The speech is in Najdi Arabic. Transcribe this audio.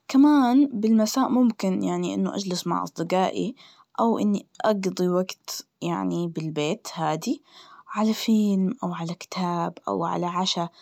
كمان بالمساء ممكن يعني إنه أجلس مع أصدجائي, أو إني أجضي وجت يعني بالبيت هادي, على فيلم, أو على كتاب, أو على عشا